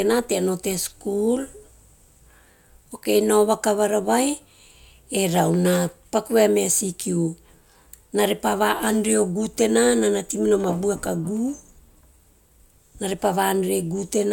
tena tea nao tea skul. Okay nao vakavara vai evau ena paku vai a meha si kiu ena repa va an reo gu`u tena ena tei minom a buaka gu`u, na repa va ann reo gu`u tena.